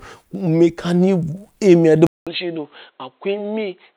mye ka niyo iye mya dɨ bolshe də akwai mye